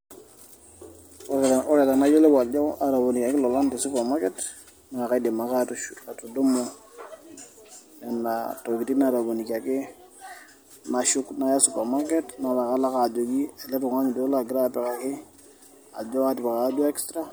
Ore enayiolou ajoo atoponikiaki lolan te supermarket naa kadim ake atudumu nena tokiting natoponikiaki, nashuuk naaya supermarket naalo ajoki ile latipikaka atjo atipikakaka duo extra